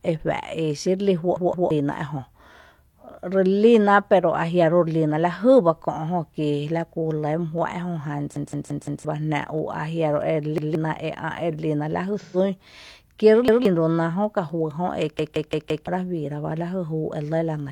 e juⱥxí re lí juó’ re lína ejö, relína pero a jia’ relína lajý jö kie la kú re lɇ my juá´n jö dsa mý guíi bá jná ú ajiaro ere lí’na ere lína lajy sún kírelín roná jö kajuý kí ‘ná’ re ngý’rá juiira bá lajy júú e lɇ la né